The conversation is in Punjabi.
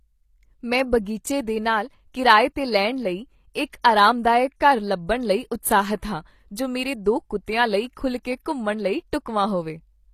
ਮੈਂ ਬਗੀਚੇ ਦੇ ਨਾਲ ਕਿਰਾਏ 'ਤੇ ਲੈਣ ਲਈ ਇੱਕ ਆਰਾਮਦਾਇਕ ਘਰ ਲੱਭਣ ਲਈ ਉਤਸ਼ਾਹਿਤ ਹਾਂ, ਜੋ ਮੇਰੇ ਦੋ ਕੁੱਤਿਆਂ ਲਈ ਖੁੱਲ੍ਹ ਕੇ ਘੁੰਮਣ ਲਈ ਢੁੱਕਵਾਂ ਹੋਵੇ ।